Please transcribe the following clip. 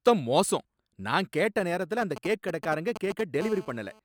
மோசம்! நான் கேட்ட நேரத்துல அந்த கேக் கடைக்காரங்க கேக்க டெலிவரி பண்ணல,